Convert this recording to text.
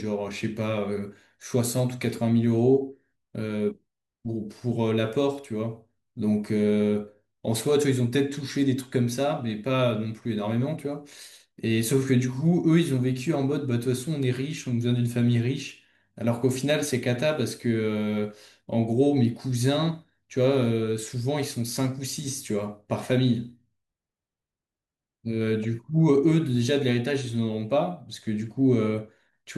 genre, je sais pas, euh, 60 ou 80 mille euros euh, pour, pour euh, l'apport, tu vois. Donc, euh, en soi, tu vois, ils ont peut-être touché des trucs comme ça, mais pas non plus énormément, tu vois. Et sauf que du coup, eux, ils ont vécu en mode, bah, de toute façon, on est riche, on nous donne une famille riche. Alors qu'au final, c'est cata parce que, euh, en gros, mes cousins, tu vois, euh, souvent, ils sont cinq ou six, tu vois, par famille. Euh, du coup, euh, eux, déjà, de l'héritage, ils n'en auront pas. Parce que du coup, euh, tu